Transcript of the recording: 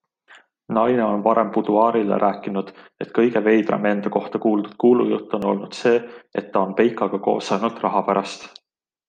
Naine on varem Buduaarile rääkinud, et kõige veidram enda kohta kuuldud kuulujutt on olnud see, et ta on peikaga koos ainult raha pärast.